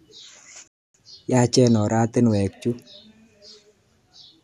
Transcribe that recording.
Yaachen oratinwek chu.